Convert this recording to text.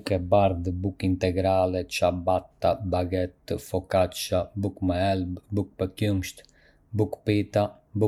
Ka shumë lloje bukësh, si bukë e bardhë, bukë integrale, ciabatta, baguette, focaccia, bukë me elb, bukë me qumësht, bukë pita dhe